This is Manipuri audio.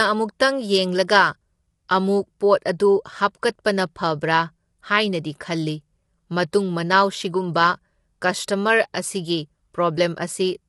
ꯑꯃꯨꯛꯇꯪ ꯌꯦꯡꯂꯒ ꯑꯃꯨꯛ ꯄꯣꯠ ꯑꯗꯨ ꯍꯥꯞꯀꯠꯄꯅ ꯐꯕ꯭ꯔꯥ ꯍꯥꯢꯅꯗꯤ ꯈꯜꯂꯤ, ꯃꯇꯨꯡ ꯃꯅꯥꯎ ꯁꯤꯒꯨꯝꯕ ꯀꯁꯇꯃꯔ ꯑꯁꯤꯒꯤ ꯄ꯭ꯔꯣꯕ꯭ꯂꯦꯝ ꯑꯁꯤ